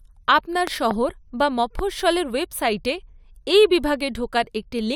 আপনার শহর বা মফস্বলের ওয়েবসাইটে এই বিভাগে ঢোকার একটি